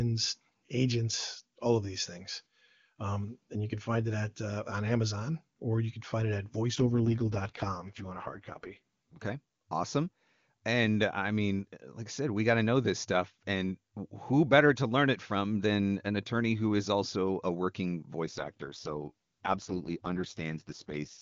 unions, agents, all of these things. Um, and you can find it at uh, on Amazon, or you can find it at voiceoverlegal.com if you want a hard copy. Okay, awesome. And I mean, like I said, we got to know this stuff, and who better to learn it from than an attorney who is also a working voice actor? So absolutely understands the space,